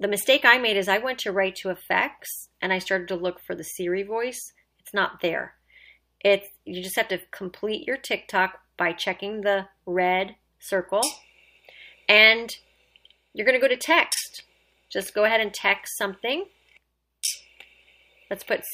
the mistake I made is I went to write to effects and I started to look for the Siri voice. It's not there. It's you just have to complete your TikTok by checking the red circle. And you're going to go to text. Just go ahead and text something. Let's put